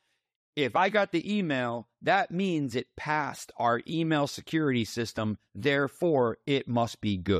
if I got the email, that means it passed our email security system. Therefore, it must be good.